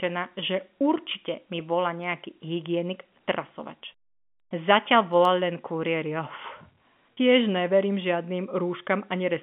že určite mi volá nejaký hygienik trasovač. Zatiaľ volal len kuriér. Jo. Tiež neverím žiadnym rúškam ani